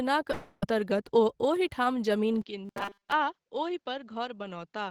अन्तर्गत ओ ओहि ठाम जमीन कीनताह आ ओहि पर घर बनौताह।